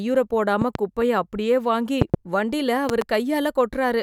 கையுறை போடாம குப்பையா அப்படியே வாங்கி வண்டில அவரு கையால கொட்டாரு.